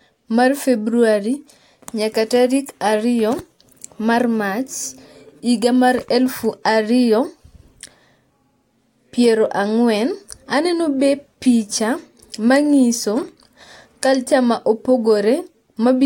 mar February nyaka tarik ariyo mar March iga mar elfu ariyo piero ang'wen. Aneno be picha mang'iso culture ma opogore ma